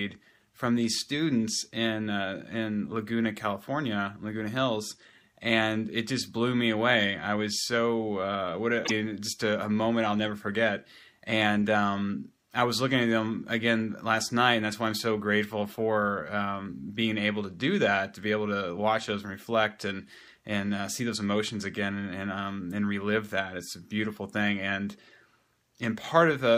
from these students in uh, in Laguna, California, Laguna Hills, and it just blew me away. I was so uh, what a, mean, just a, a, moment I'll never forget. And um, I was looking at them again last night, and that's why I'm so grateful for um, being able to do that, to be able to watch those and reflect and and uh, see those emotions again and and, um, and, relive that. It's a beautiful thing, and and part of the